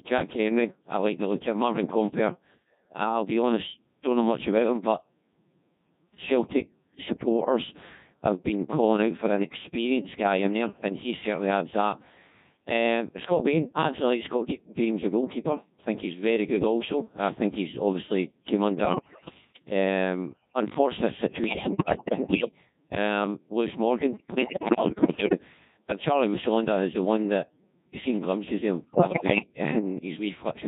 Jack Hendry, I like the look of Marvin Compper. I'll be honest, don't know much about him, but Celtic supporters have been calling out for an experienced guy in there, and he certainly adds that. Um, Scott Bain, I actually like Scott Bain's a goalkeeper. I think he's very good also. I think he's obviously came under um, unfortunate situation at Dundee. Um, Lewis Morgan, plenty of talent comes through, but Charlie Musonda is the one that seen glimpses of him the other night and his wee flicks